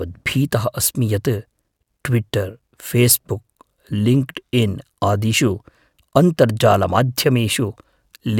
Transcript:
भीतः अस्मि यत् ट्विट्टर्, फ़ेस्बुक्, लिङ्क्ड्इन् आदिषु अन्तर्जालमाध्यमेषु